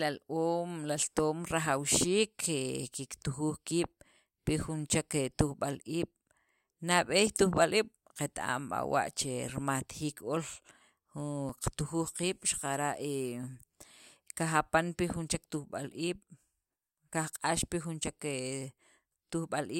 li al- oom li altoom rajawxiik ke kiktujuj kiib' pi jun chek tujb'al iib', neb'eey tujb'al iib' qet. am b'a wa' che rimajtajiik ool jun qatujuj qiib', xaqara' he qajapan pi jun chek tujb'al iib',. qajk'ax pi jun chek he tujb'al